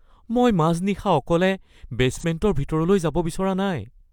মই মাজনিশা অকলে বেচমেণ্টৰ ভিতৰলৈ যাব বিচৰা নাই